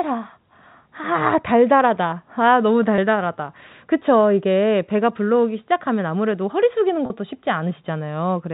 아, 달달하다. 아, 너무 달달하다. 그쵸. 이게 배가 불러오기 시작하면 아무래도 허리 숙이는 것도 쉽지 않으시잖아요.